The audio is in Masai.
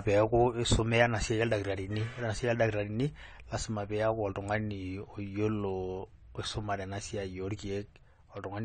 peeku isomea ena siai ooldakitarini. Ore ena siai ooldakitarini lazima piiyaku oltung'ani oyiolo oisumare ena siai oorkeek, oltung'ani